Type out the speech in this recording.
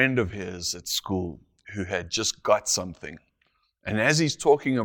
of his at school who had just got something. And as he's talking